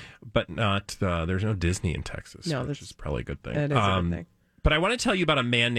but not uh, there's no Disney in Texas. No, which is probably a good thing. That is um, a good um, thing. But I want to tell you about a man